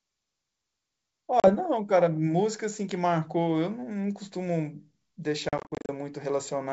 Ah, não, cara, música assim que marcou, eu não, não costumo deixar coisa muito relacionada